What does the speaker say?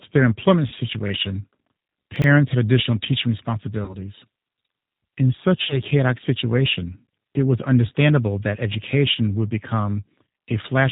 of their employment situation, parents had additional teaching responsibilities. In such chaotic situation, it was understandable that education would become a